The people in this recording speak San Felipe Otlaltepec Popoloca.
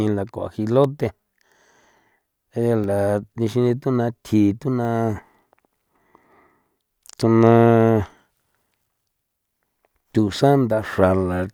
la kuajilote ela thixin tuna thji tuna tuna thusan ndaxra la